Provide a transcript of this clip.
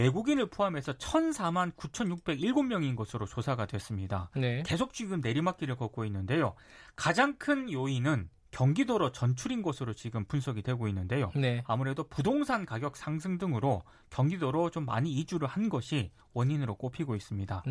외국인을 포함해서 1004만 9,607명인 것으로 조사가 됐습니다. 네. 계속 지금 내리막길을 걷고 있는데요. 가장 큰 요인은 경기도로 전출인 것으로 지금 분석이 되고 있는데요. 네. 아무래도 부동산 가격 상승 등으로 경기도로 좀 많이 이주를 한 것이 원인으로 꼽히고 있습니다.